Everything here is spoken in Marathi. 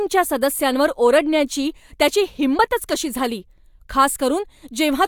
टीमच्या सदस्यांवर ओरडण्याची त्याची हिंमतच कशी झाली, खासकरून जेव्हा